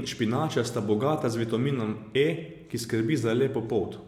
špinača sta bogata z vitaminom E, ki skrbi za lepo polt.